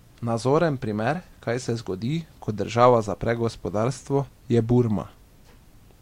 Nazoren primer, kaj se zgodi, ko država zapre gospodarstvo, je Burma.